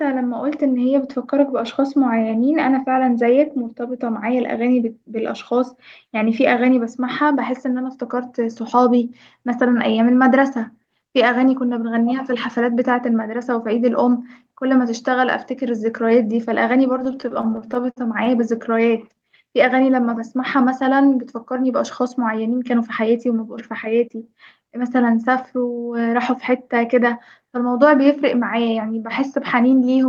لما قلت ان هي بتفكرك باشخاص معينين انا فعلا زيك مرتبطه معايا الاغاني بت- بالاشخاص يعني في اغاني بسمعها بحس ان انا افتكرت صحابي مثلا ايام المدرسه في اغاني كنا بنغنيها في الحفلات بتاعه المدرسه وفي عيد الام كل ما تشتغل افتكر الذكريات دي فالاغاني برضو بتبقى مرتبطه معايا بذكريات في اغاني لما بسمعها مثلا بتفكرني باشخاص معينين كانوا في حياتي وما بقوش في حياتي مثلا سافروا راحوا في حته كده فالموضوع بيفرق معايا يعني بحس بحنين ليهم